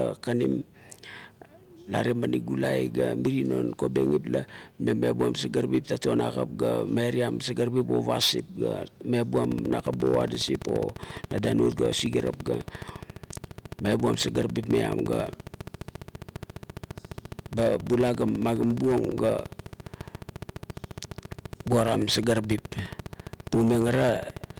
kanim la are manigulai ga miri non kobengip la mae meabuam sagarabip tatuan nakap ga meaviam sagarabip bo pasip ga meabuam nakap bo adasip o na danuot ga sigarap meabuan sigarap maiam ba bula ga magamabuong ga buaram sagarabip, paoieng ara